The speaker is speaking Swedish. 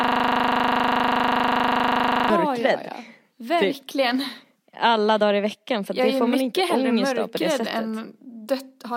värt ja, mörkrädd. Ja, ja. Verkligen. Typ, alla dagar i veckan för det får man inte ångest av på det sättet. Jag är mycket hellre mörkrädd än död, har